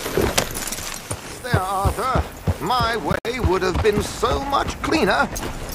There, Arthur. My way would have been so much cleaner,